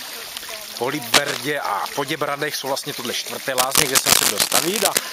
po Libverdě a po Děbradech jsou vlastně tohle čtvrté lázně, kde jsem se byl stavit a